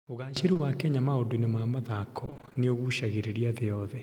Ũgaacĩru wa Kenya maũndũ-inĩ ma mathako nĩ ũgucagĩrĩria thĩ yothe.